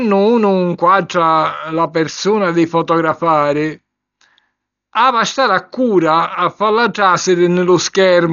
unu nquatra la persuna di fotografari, havi a stari accura a falla tràsiri nni lu schermu